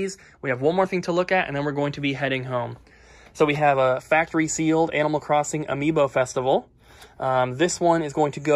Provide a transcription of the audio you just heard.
these. We have one more thing to look at, and then we're going to be heading home. So we have a factory-sealed Animal Crossing Amiibo Festival. Um, this one is going to go